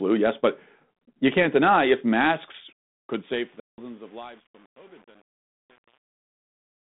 flu, yes, but you can't deny if masks could save thousands of lives from COVID, then they would also save thousands